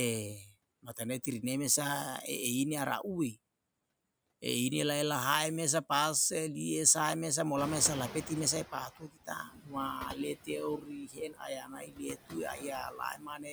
ere matanei tirine mesa eine araue eine lae lahae mesa pas elie sae me molama e salapeti me sae pa'aturi ta'm walete orihen aya nai lietu aya lae mane